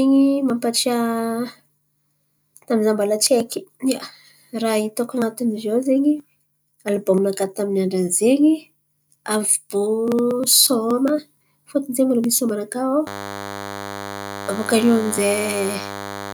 zen̈y mampatsiahy tamin'ny za mbola tseky. Ia, raha hitako an̈atiny izô zen̈y, alibômy ny nakà taminy andra ny zen̈y. Avy bô, sôma fôtiny zen̈y mbola misy sôma nakà ô, abaka iô amy izay